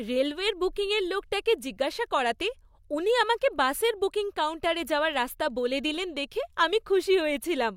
রেলওয়ের বুকিংয়ের লোকটাকে জিজ্ঞাসা করাতে উনি আমাকে বাসের বুকিং কাউন্টারে যাওয়ার রাস্তা বলে দিলেন দেখে আমি খুশি হয়েছিলাম।